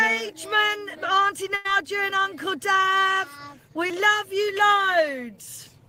engagement, Auntie Nadia and Uncle Dav. We love you loads.